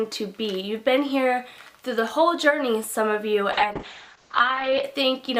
to be. You've been here through the whole journey, some of you, and I think, you